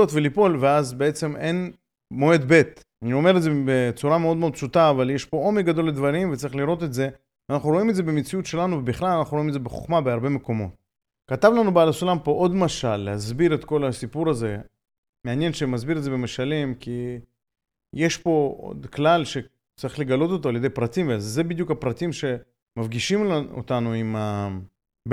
וליפול, ואז בעצם אין מועד ב'. אני אומר את זה בצורה מאוד מאוד פשוטה, אבל יש פה עומק גדול לדברים, וצריך לראות את זה אנחנו רואים את זה במציאות שלנו, ובכלל אנחנו רואים את זה בחוכמה בהרבה מקומות. כתב לנו בעל הסולם פה עוד משל, להסביר את כל הסיפור הזה. מעניין שמסביר את זה במשלים, כי יש פה עוד כלל שצריך לגלות אותו על ידי פרטים, וזה בדיוק הפרטים שמפגישים אותנו עם ה...